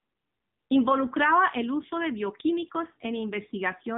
Involucraba el uso de bioquímicos en investigación